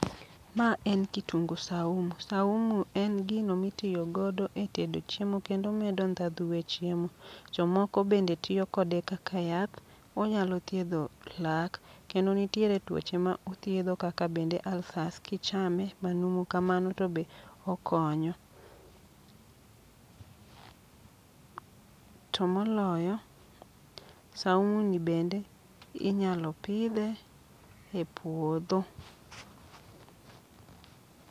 Ma en kitungu saumu, saumu en gino mitiyo godo e tedo chiemo kendo omedo ndhadhu e chiemo. Jomoko bende tiyo kode kaka yath, onyalo thiedho lak. Kendo nitiere tuoche ma othiedho kaka bende alsas, kichame ma numu kamano to be okonyo. To moloyo, saumu ni bende inyalo pidhe e puodho.